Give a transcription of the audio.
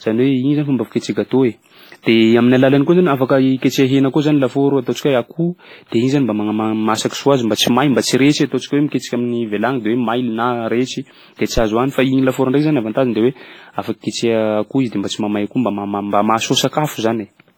zany hoe iny zany fomba fiketreha gâteau e. De amin'ny alalany koa zany afaky iketreha hena koa zany lafaoro ataontsika hoe akoho. De igny zany mba magnama- masaky soa azy mba tsy may, mba tsy hirehitsy ataontsika hoe miketsiky amin'ny vilagny de hoe may na mirehitry de tsy azo hohany. Fa igny lafaoro ndraiky zany avantageny de hoe afaky iketreha koa izy de mba tsy mahamay koa mba mama- mba mahasoa sakafo zany e.